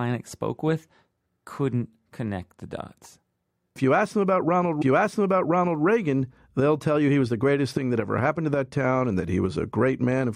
Kleinknecht spoke with couldn't connect the dots. If you ask them about Ronald Reagan, they'll tell you he was the greatest thing that ever happened to that town and that he was a great man of